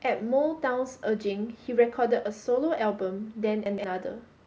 at Motown's urging he recorded a solo album then another